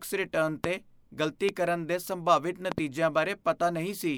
Tax return 'ਤੇ ਗ਼ਲਤੀ ਕਰਨ ਦੇ ਸੰਭਾਵਿਤ ਨਤੀਜਿਆਂ ਬਾਰੇ ਪਤਾ ਨਹੀਂ ਸੀ।